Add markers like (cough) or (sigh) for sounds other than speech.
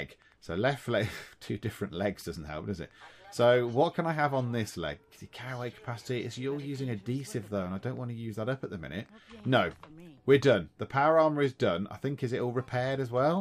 So left leg, (laughs) two different legs doesn't help, does it? So what can I have on this leg? The carry capacity. It's you're using adhesive though, and I don't want to use that up at the minute. No, we're done. The power armor is done. I think is it all repaired as well?